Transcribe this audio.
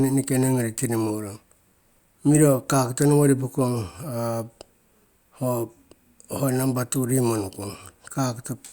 inoke noigori tinimorong. Miro kakoto nowori pokong namba tu rimonukong, kakoto